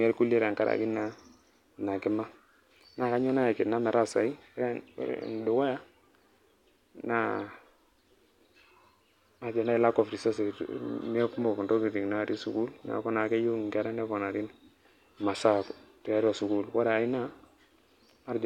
kulie tenkaraki ina ina kima. naa kainyoo nayaki ena metaasayu ore ene dukuya naa matejo naai lack of resourses mekumok intokiting natii sukuul, neeku naa keyiu inkera neponari imasaa tiatua sukuul, ore ae naa matejo